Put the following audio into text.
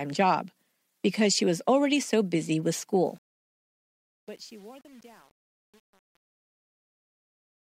time job because she was already so busy with school. But she wore them down because, like every 16 year old,